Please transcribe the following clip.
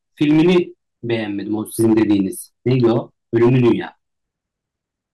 filmini beğenmedim. O sizin dediğiniz. Neydi o? Ölümlü Dünya.